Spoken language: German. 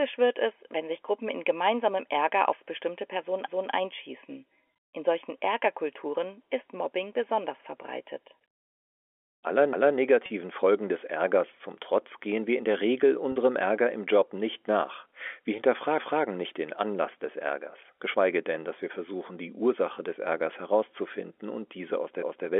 wird es, wenn sich Gruppen in gemeinsamem Ärger auf bestimmte Personen einschießen. In solchen Ärgerkulturen ist Mobbing besonders verbreitet. Aller negativen Folgen des Ärgers zum Trotz gehen wir in der Regel unserem Ärger im Job nicht nach. Wir hinterfragen nicht den Anlass des Ärgers, geschweige denn, dass wir versuchen, die Ursache des Ärgers herauszufinden und diese aus der